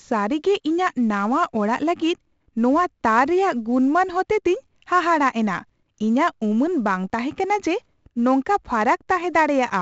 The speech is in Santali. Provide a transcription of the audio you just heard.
ᱥᱟᱹᱨᱤ ᱜᱮ ᱤᱧᱟᱹᱜ ᱱᱟᱶᱟ ᱚᱲᱟᱜ ᱞᱟᱹᱜᱤᱫ ᱱᱚᱶᱟ ᱛᱟᱨ ᱨᱮᱭᱟᱜ ᱜᱩᱱᱢᱟᱱ ᱦᱚᱛᱮᱛᱮᱧ ᱦᱟᱦᱟᱲᱟᱜ ᱮᱱᱟ ᱾ ᱤᱧᱟᱹᱜ ᱩᱢᱟᱹᱱ ᱵᱟᱝ ᱛᱟᱦᱮᱸ ᱠᱟᱱᱟ ᱡᱮ ᱱᱚᱝᱠᱟ ᱯᱷᱟᱨᱟᱠ ᱛᱟᱦᱮᱸ ᱫᱟᱲᱮᱭᱟᱜᱼᱟ